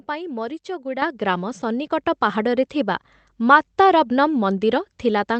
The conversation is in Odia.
ପାଇଁ ମରିଚଗୁଡ଼ା ଗ୍ରାମ ସନ୍ନିକଟ ପାହାଡ଼ରେ ଥିବା ମାତ୍ତାରବ୍ନମ୍ ମନ୍ଦିର ଥିଲା